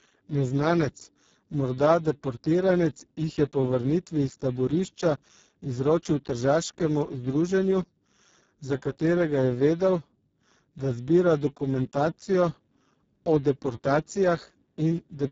Neznanec, morda deportiranec jih je po vrnitvi iz taborišča izročil tržaškemu združenju, za katerega je vedel, da zbira dokumentacijo o deportacijah in